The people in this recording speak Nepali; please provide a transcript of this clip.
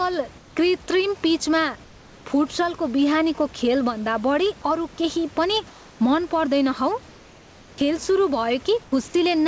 कृत्रिम पिचमा फुटसलको बिहानीको खेलभन्दा बढी अरू केही पनि मनपर्दैन हौ। खेल सुरु भयो कि खुसीले